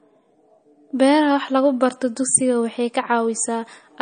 Beeraha wax lagu barto dugsiga waxay ka caawisaa